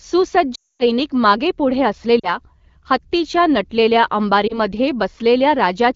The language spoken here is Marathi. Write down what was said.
सुसज्ज सैनिक मागेपुढे असलेल्या, हत्तीच्या नटलेल्या अंबारीमध्ये बसलेल्या राजाची